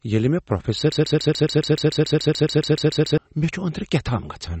ییٚلہ مےٚ پروفیسر مے چُھ اندرٕ كیاہ تام گژھان